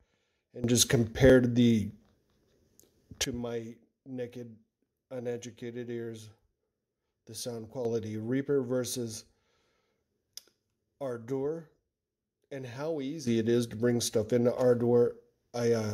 and just compared the to my naked, uneducated ears the sound quality. Reaper versus Ardour, and how easy it is to bring stuff into Ardour. I uh,